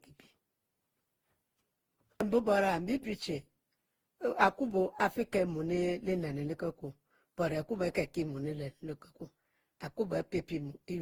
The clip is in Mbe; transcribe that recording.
are mbubora mbibi che akubo afika mom linenu lekekuo, but akubo akie ki mom lenenu le kekuo akubo apie pie e